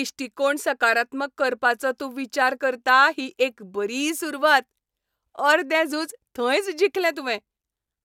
दिश्टीकोण सकारात्मक करपाचो तूं विचार करता ही एक बरी सुरवात. अर्दें झूज थंयच जिखलें तुवें,